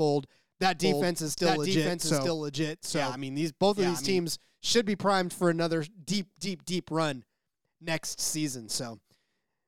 That defense is still legit. So, yeah, I mean these both of these teams should be primed for another deep, deep, deep run next season. So